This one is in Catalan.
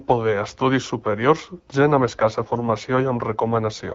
poder a estudis superiors gent amb escassa formació i amb recomanació.